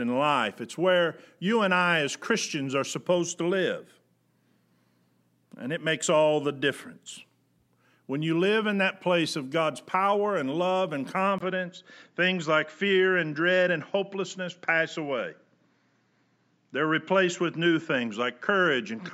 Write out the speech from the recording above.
in life. It's where you and I, as Christians, are supposed to live. And it makes all the difference. When you live in that place of God's power and love and confidence, things like fear and dread and hopelessness pass away. They're replaced with new things like courage and